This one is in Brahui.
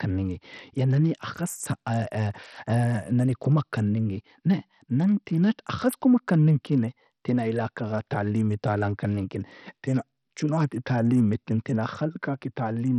کننگ اے۔ یا ننے ہخس سَ-ا-ا-ا- ننے کمک کننگ اے۔ نہ نن تنٹ ہخس کمک کننگ کینہ تینا علاقہ غا تعلیم ئے تالان کننگ کن۔ تینا چُنات ئے تعلیم ایتن، تینا خلقاک ئے تعلیم